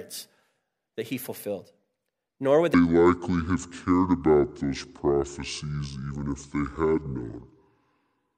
that he fulfilled. Nor would they likely have cared about those prophecies even if they had known.